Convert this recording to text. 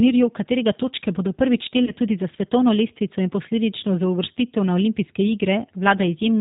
turnirju, katerega točke bodo prvič štele tudi za svetovno lestvico in posledično za uvrstitev na olimpijske igre, vlada izjemno